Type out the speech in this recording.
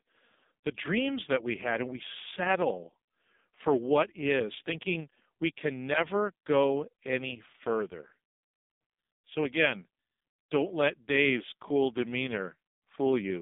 the dreams that we had and we settle for what is, thinking we can never go any further. So again, don't let Dave's cool demeanor fool you.